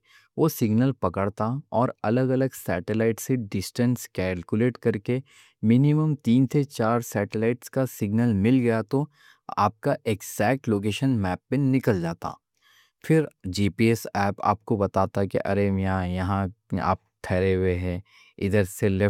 وہ سگنل پکڑتا۔ اور الگ الگ سیٹیلائٹ سے ڈسٹنس کیلکولیٹ کرکے، منیمم تین تے چار سیٹیلائٹ کا سگنل مل گیا تو آپ کا ایگزیکٹ لوکیشن میپ میں نکل جاتا۔ پھر جی پی ایس آپ کو بتاتا کہ ارے میاں، یہاں آپ ٹھہرے ہوئے ہیں۔ ادھر سے لیفٹ